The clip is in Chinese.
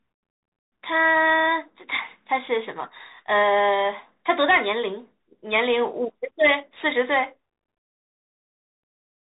他他他是什么？呃，他多大年龄？年龄五十岁、四十岁、